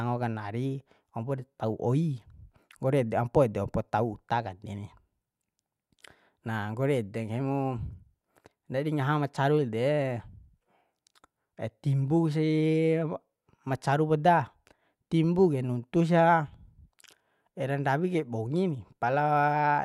ncango kanari ompo de tau oi nggori ede ampo ede ompo ompo tau uta kande ni na nggori ede nggahi mu ndadi ngaha ma caru de timbu kusi ma caru poda timbu ke nuntu sa erandawi kai bongi ni pala